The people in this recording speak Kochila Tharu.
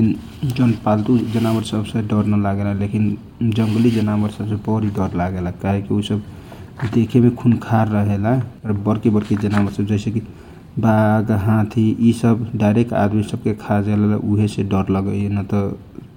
लेखिन पाल्तु जनावर सबहे डर न नलागेला लेखिन जङ्गली जनावर सबसे बरी डर लागेला काहे की देखे मे बड़ी खुनखार रहेला र बड़की बडकी जनावर सब जैसेकी बाघ, हाती, इ सब डाइरेकट आदमी सब के खा जवेला उहे से डर लागईए।